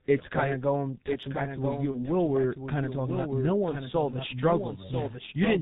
Yeah. Right. It's kind of going touching back to what you Will were kind of talking about. No one saw the struggle though. Yeah. You didn't